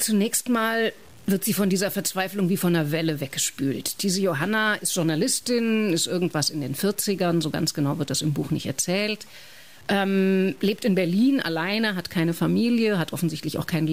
zunächst mal wird sie von dieser Verzweiflung wie von einer Welle weggespült. Diese Johanna ist Journalistin, ist irgendwas in den 40ern, so ganz genau wird das im Buch nicht erzählt. Ähm, lebt in Berlin alleine, hat keine Familie, hat offensichtlich auch keinen